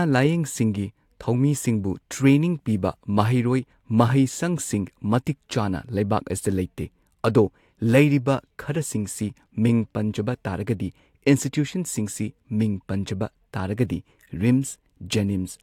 ꯂꯥꯌꯦꯡꯁꯤꯡꯒꯤ ꯊꯧꯃꯤꯁꯤꯡꯕꯨ ꯇ꯭ꯔꯦꯅꯤꯡ ꯄꯤꯕ ꯃꯍꯩꯔꯣꯏ ꯃꯍꯩꯁꯪꯁꯤꯡ ꯃꯇꯤꯛ ꯆꯥꯅ ꯂꯩꯕꯥꯛ ꯑꯁꯤꯗ ꯂꯩꯇꯦ ꯑꯗꯣ ꯂꯩꯔꯤꯕ ꯈꯔꯁꯤꯡꯁꯤ ꯃꯤꯡ ꯄꯟꯖꯕ ꯇꯥꯔꯒꯗꯤ ꯏꯟꯁꯇꯤꯇ꯭ꯌꯨꯁꯟꯁꯤꯡꯁꯤ ꯃꯤꯡ ꯄꯟꯖꯕ ꯇꯥꯔꯒꯗꯤ ꯔꯤꯝꯁ ꯖꯦꯅꯤꯝꯁ